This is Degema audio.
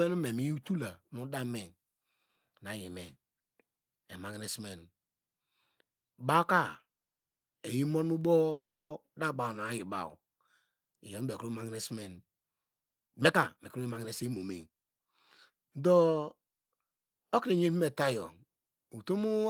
memiyitola nu dame nu eyime emahine sume buwka eyi mum mu bow da baw nu ayi baw iyow nu baw ekromu hineso men, meka mikro mimahine se imome, do okonu eyen vometayo, otom